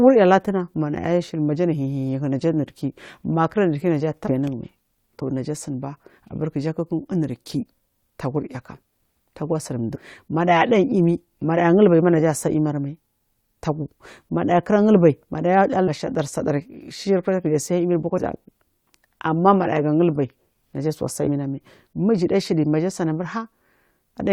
Tagnya latina manaya shili naga ame hihi naja ununyki magukna unurki naja atabani thuttum anunmal, toh naja asamba aburi nagu anurki mai, tagurya kan taguas mamaya anay emi manaya gulbai ma naja asa emin mai tagu manaya kuragulbai manaya ga sadari shishikuraja kuza asanya emiri bukate zagai ama manayaga gulbai naja asuwa sa'a eminamai mu ijada ashi har anayiri